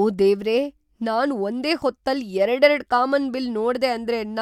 ಓಹ್ ದೇವ್ರೇ, ನಾನ್ ಒಂದೇ ಹೊತ್ತಲ್ಲಿ ಎರ್ಡೆರಡ್ ಕಾಮನ್‌ಬಿಲ್ಲ್‌ ನೋಡ್ದೆ ಅಂದ್ರೆ